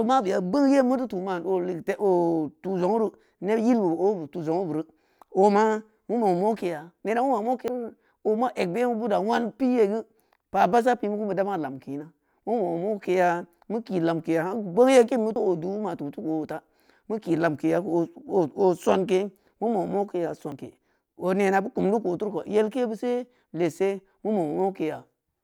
mabaya bonye meu teu tu man o he te tu zongru neb yilbe obeube tu zong’wu beri oma meu mau mokeya nena meu mau mokeruri ome eg be meu budda wan piyi geu pa baahsa pimu ku beu dama lamke ina meu mau mokeya meu ki lamkeya hakeu bongye kin meu teu o du’u meu ma tu teu keu ota meu ki lamkeya keu o-o-o sonke meu mau mokeya sonke o nena beu kudu keu oteuri kou yelke beuse leese meu mau mokeya